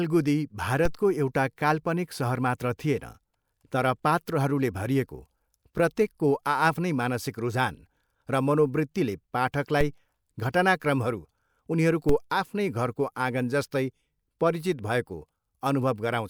मालगुदी भारतको एउटा काल्पनिक सहर मात्र थिएन, तर पात्रहरूले भरिएको, प्रत्येकको आआफ्नै मानसिक रूझान र मनोवृत्तिले पाठकलाई घटनाक्रमहरू उनीहरूको आफ्नै घरको आँगन जस्तै परिचित भएको अनुभव गराउँछ।